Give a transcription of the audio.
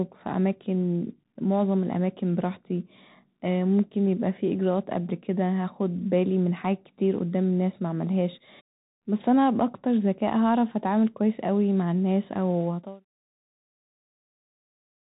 في اماكن معطم الأماكن براحتي ممكن يبقي فيه اجراءات قبل كدا، هاخد بالي من حاجات كتير قدان الناس معملهاش بس انا بأكتر ذكاء هعرف اتعامل كويس اوي مع الناس او هطور نفسي اوي في الشغل بتاعي،